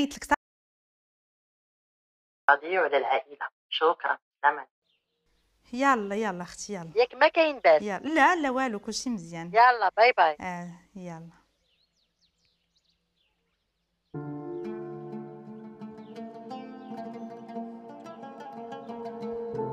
نعيط لك صافي الراديو وعلى العائله شكرا سلام يلا يلا اختي يلا ياك ما كاين باس لا لا والو كلشي مزيان يلا باي باي اه يلا